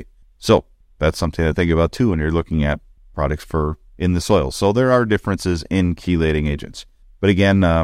So that's something to think about too when you're looking at products for in the soil. So there are differences in chelating agents, but again, um,